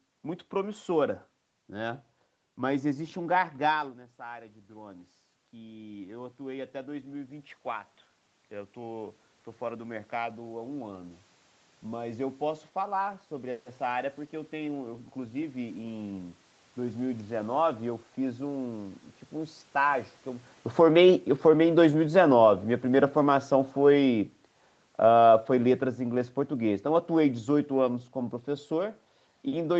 muito promissora, né? Mas existe um gargalo nessa área de drones que eu atuei até 2024. Eu tô, tô fora do mercado há um ano, mas eu posso falar sobre essa área porque eu tenho, eu, inclusive, em 2019 eu fiz um tipo um estágio que eu, eu formei, eu formei em 2019. Minha primeira formação foi ah, foi letras inglês-português. Então, eu atuei 18 anos como professor e em